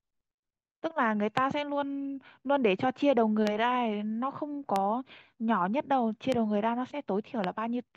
tức là người ta sẽ luôn luôn để cho chia đầu người ra ấy, nó không có nhỏ nhất đâu chia đầu người ra nó sẽ tối thiểu là bao nhiêu